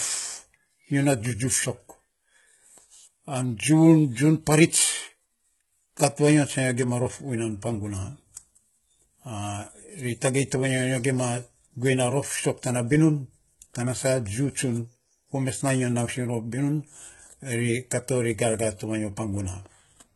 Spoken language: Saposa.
nyo na jijiu fiisok an jiu, jiu pariits kat vanyo sana gima rof unia nan panguna, a, ri tagei to ma nyo na gima guei a rof fiisok tana binun. Tanasa jiu tsun, fo mes nainy nyo nausing rou a binun. Ri kat to rigargar to vanyo panguna